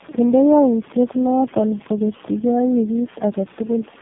Inde yautyet noto koketyike wikit akatukul.